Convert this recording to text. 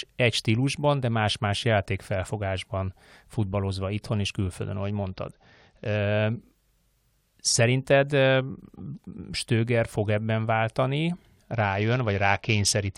egy stílusban, de más-más játékfelfogásban futballozva itthon és külföldön, ahogy mondtad. Szerinted Stöger fog ebben váltani, rájön, vagy rákényszeríti